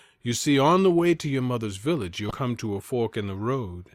You see, on the way to your mother's village, you'll come to a fork in the road,